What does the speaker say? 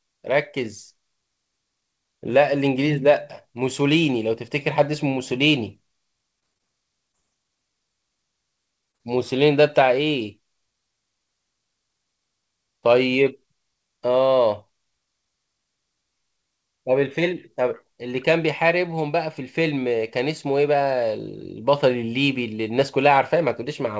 ركز لا الانجليز لا موسوليني لو تفتكر حد اسمه موسوليني موسوليني ده بتاع ايه طيب اه طب الفيلم طب اللي كان بيحاربهم بقى في الفيلم كان اسمه ايه بقى البطل الليبي اللي الناس كلها عارفاه ما تقوليش ما